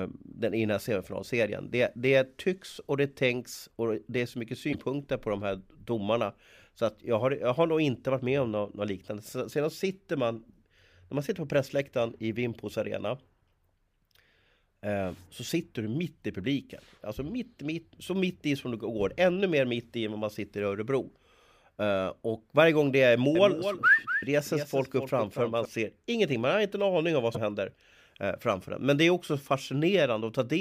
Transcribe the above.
den ena semifinalserien. Det, det tycks och det tänks och det är så mycket synpunkter på de här domarna. Så att jag har, jag har nog inte varit med om något, något liknande. Sen sitter man, när man sitter på pressläktaren i Vimpos arena Eh, så sitter du mitt i publiken. Alltså mitt, mitt, så mitt i som det går. Ännu mer mitt i än vad man sitter i Örebro. Eh, och varje gång det är mål så reser sig folk upp framför. Man ser ingenting. Man har inte en aning om vad händer eh, framför en. Men det är också fascinerande att ta